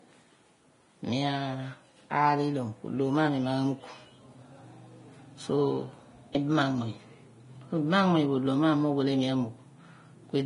mi aal ihiom ku ohlom ku ohlom mo aami ma mugh so iban anmuny ku ibam anmimy pho ohlom mo aam ma uwice inu amugh ku